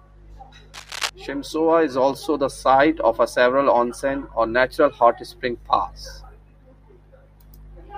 Shimosuwa is also the site of several onsen or natural hot spring spas.